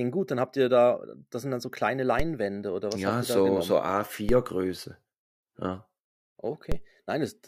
ging gut. Dann habt ihr da, das sind dann so kleine Leinwände oder was? Ja, so, so A4-Größe. Ja. Okay. Nein, das,